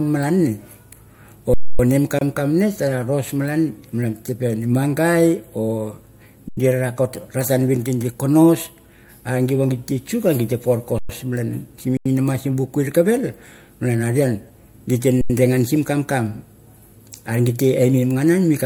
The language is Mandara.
mon nge or nge mi kamkam ate ros malan nge malan e manggai or ritan di konos a git tave git ta por kos sim mu naua sim bu quiukavel malan a re en e git den simi kamkau git ve caur vastim noan mi